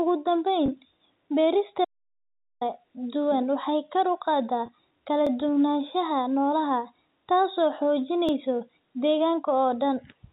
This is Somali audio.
ogu dambayan barista waxay gor uqadah kale dug nashaha nolaha taasi oo xojinaysoh daganka oo dan.